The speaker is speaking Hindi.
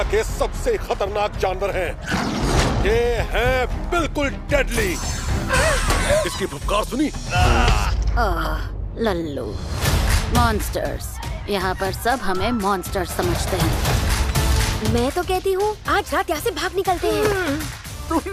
के सबसे खतरनाक जानवर हैं ये है बिल्कुल डेडली इसकी फुफकार सुनी लल्लू मॉन्स्टर्स यहाँ पर सब हमें मॉन्स्टर्स समझते हैं मैं तो कहती हूँ आज रात यहाँ से भाग निकलते हैं हम्म, तुम